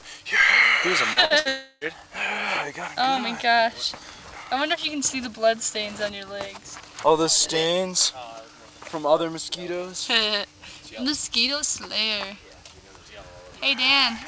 Yeah. a monster, dude. Ah, I got oh my gosh. I wonder if you can see the blood stains on your legs. All oh, the stains from other mosquitoes. Mosquito Slayer. Hey Dan,